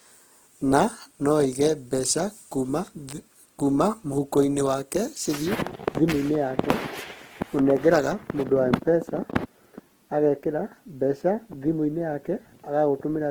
na no aige mbeca kuuma thi, kuuma mũhuko-inĩ wake cithi thimũ-inĩ yake. Ũnengeraga mũndũ wa mpesa, agekĩra mbeca thimũ-inĩ yake agagũtũmĩra